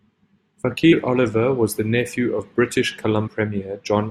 Farquhar Oliver was the nephew of British Columbia Premier John